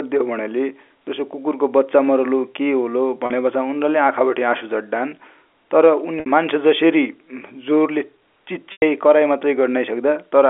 गर्देया हो भन्याले, जसो कुकुर को बच्चा मरलो के होलो भन्या पछा उनराले आखा बठे आशु झड्डानु, तर उनि मान्स जसेरि जोरले चिच्याइ कराइ मात्रै गरि नाइँ सक्दा तर